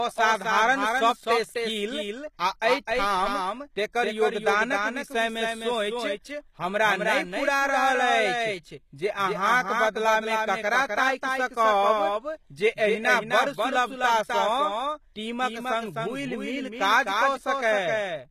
असाधारण soft skill आ एहिठाम तेकर योगदानक विषयमे सोचि, हमरा नहि फुरा रहल अछि जे अहाँक बदलामे ककरा ताकि सकब जे एहिना बड़ सुलभतासँ टीमक सङ्ग घुलिमिलि काज कऽ सकय।